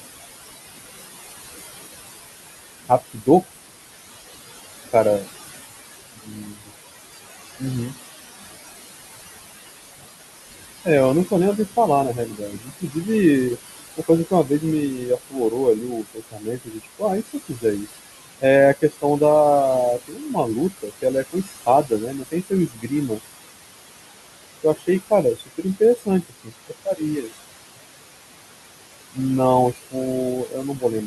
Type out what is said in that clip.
Hapkido, cara. hum, uhum. É, eu nunca nem ouvi falar, na realidade. Inclusive, uma coisa que uma vez me aflorou ali o pensamento de, tipo, ah, e se eu fizer isso? É a questão da... Tem uma luta que ela é com espada, né? Não sei se é o esgrima, que eu achei, cara, super interessante, assim, super faria. Não, tipo, eu não vou lembrar